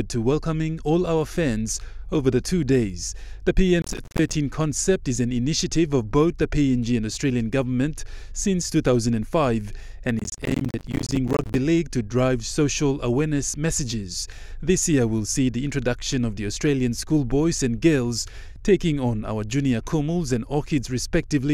to welcoming all our fans over the two days. The PM's 13 concept is an initiative of both the PNG and Australian government since 2005 and is aimed at using rugby league to drive social awareness messages. This year will see the introduction of the Australian schoolboys and girls taking on our junior Kumuls and Orchids respectively,